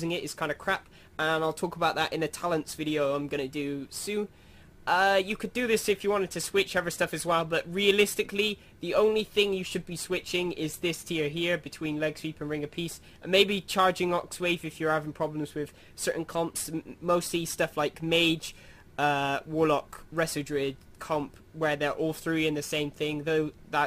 it. It's kind of crap. And I'll talk about that in a Talents video I'm going to do soon. Uh, you could do this if you wanted to switch other stuff as well, but realistically, the only thing you should be switching is this tier here between Leg Sweep and Ring of Peace, and maybe charging ox wave if you're having problems with certain comps, mostly stuff like Mage, uh, Warlock, Resto Druid, comp where they're all three in the same thing, though that